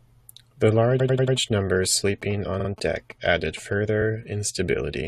The large numbers sleeping on deck added further instability.